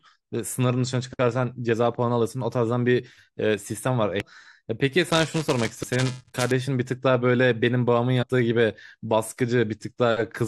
E, sınırın dışına çıkarsan ceza puanı alırsın. O tarzdan bir e, sistem var E, peki sana şunu sormak istiyorum. Senin kardeşin bir tık daha böyle benim babamın yaptığı gibi baskıcı, bir tık daha